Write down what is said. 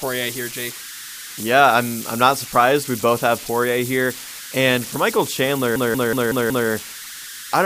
Poirier here, Jake. Yeah, I'm I'm not surprised. We both have Poirier here. And for Michael Chandler, I